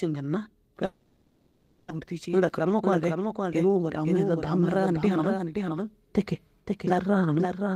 ciiŋa ginna Inda karanime koonore inuu amma za daa huma ereraa dîiŋa neere hananiŋ te ke neere haraniŋ.